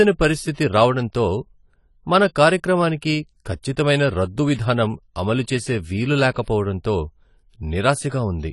పరిస్థితి రావడంతో , మన కార్యక్రమానికి ఖచ్చితమైన రద్దు విధానం అమలు చేసే వీలు లేకపోవడంతో నిరాశగా ఉంది.